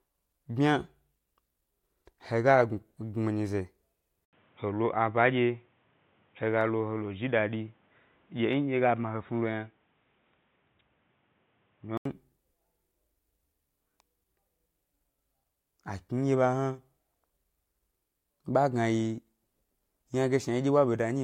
byma he ga gbmi gbmi nyize he lo abanɗye he ga lo he lo ji dadi ɗye nɗye ga bma he snu lo yna, dun akni nɗye ɓa hna ɓa gna yi ynage shnanɗye yiɗye ɓwaɓeda nyi